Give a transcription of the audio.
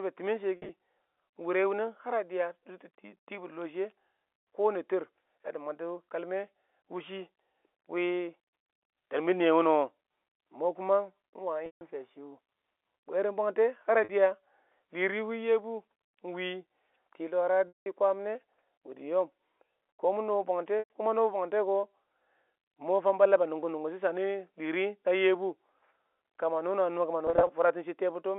tɪman shɪya wurɛ wanang ngar dɪya kʊ tɛɛrdɪ mangtɔ kalma wɪɪn tɛnbʊn niyɛ wʊnɔ wo mɪ wa iɪng yam fɪya shɪ. bwarɪn bwangtɛ ngare dɪya lɪn wɪɪn yɛbʊ wɪɪn tɪ lɪwarɛ kwamawɛ, dɪ yam kʊ mɪ ba bwangta kʊ ma na bwangtɛ kʊ mɪ hɔ bwangta kɪ ma na bwangtɛ kʊ iɪng mmɔ fang balla ba hʊnggʊn nʊngʊm shɪ shanɪ lɪrɪ na yɛbʊ kə ma nɔ na mm=wa nɔ, kama ha da fwaɛtɪn shɪ tɛa bʊtʊn wo,